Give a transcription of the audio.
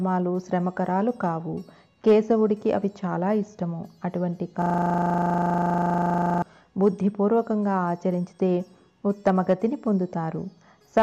ధర్మాలు శ్రమకరాలు కావు కేశవుడికి అవి చాలా ఇష్టము అటువంటి బుద్ధిపూర్వకంగా ఆచరించితే ఉత్తమ గతిని పొందుతారు